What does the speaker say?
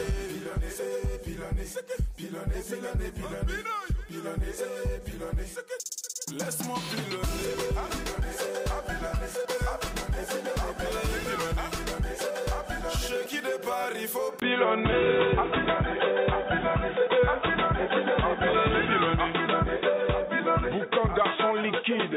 pilonner, pilonner, pilonner, pilonner, pilonner, pilonner, pilonner, pilonner. Laisse-moi pilonner. Ah, qui départ, il faut pilonner. Boucan garçon liquide.